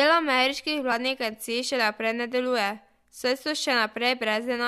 Del ameriških vladnih agencij še naprej ne deluje, saj so še naprej brez